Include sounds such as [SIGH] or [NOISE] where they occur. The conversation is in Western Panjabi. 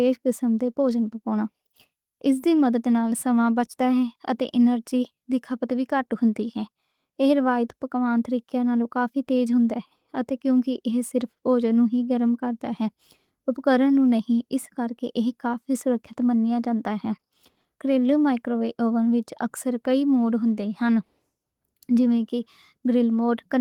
قسم دے بوجن پکاونا۔ اس دی مدد نال سمیں بچدا ہے۔ اتے اینرجی دی کھپت وی کٹ ہوندی ہے۔ ایہہ کافی تیز ہوندا ہے کیونکہ ایہہ صرف بوجناں نوں گرم کردا ہے، اپکرن نئیں۔ اس کرکے ایہہ کافی سرکشت مانیا جاندا ہے۔ عام طور تے مائیکروویو اوون وِچ اکثر کئی موڈ ہوندے نیں۔ [HESITATION] جنہاں وِچ کہ گرِل موڈ،